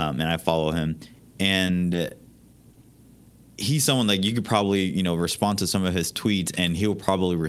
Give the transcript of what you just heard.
um, and I follow him. And he's someone like you could probably you know respond to some of his tweets, and he'll probably